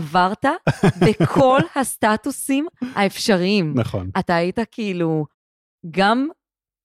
עברת בכל הסטטוסים האפשריים. נכון. אתה היית כאילו גם,